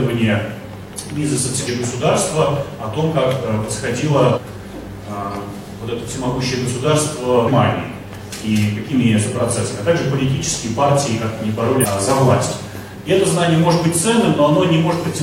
исследование Мизеса «Всемогущее государство» о том, как э, происходило а, вот это всемогущее государство Германии и какими процесс, а также политические партии, как они боролись а, за власть. И это знание может быть ценным, но оно не может